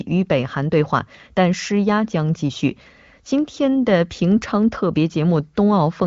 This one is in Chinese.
与北韩对话，但施压将继续。今天的平昌特别节目《冬奥风